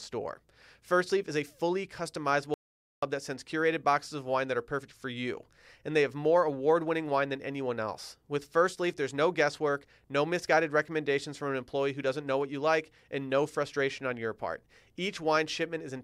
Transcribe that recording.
store. Firstleaf is a fully customizable club that sends curated boxes of wine that are perfect for you, and they have more award winning wine than anyone else. With Firstleaf, there's no guesswork, no misguided recommendations from an employee who doesn't know what you like, and no frustration on your part. Each wine shipment is